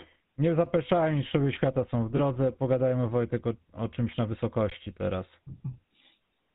Nie zapeszałem, mistrzowie świata są w drodze. Pogadajmy, Wojtek, o, o czymś na wysokości teraz.